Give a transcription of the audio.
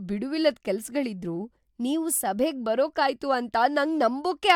ಬಿಡುವಿಲ್ಲದ್ ಕೆಲ್ಸಗಳಿದ್ರೂ ನೀವು ಸಭೆಗ್‌ ಬರೋಕಾಯ್ತು ಅಂತ ನಂಗ್ ನಂಬೋಕೇ